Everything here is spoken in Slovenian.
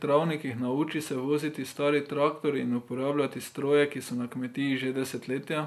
travnikih, nauči se voziti stari traktor in uporabljati stroje, ki so na kmetiji že desetletja.